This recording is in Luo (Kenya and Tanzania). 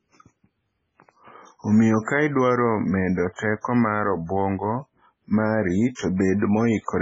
Omiyo ka idwaro medo teko mar obwongo mari to bed moikore